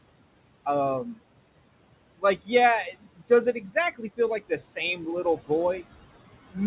Um, like, yeah, does it exactly feel like the same little boy?